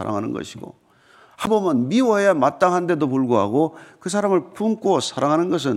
사랑하는 것이고 하는 보면 미워해야 마땅한데도 불구하고 그 사람을 품고 사랑하는 것은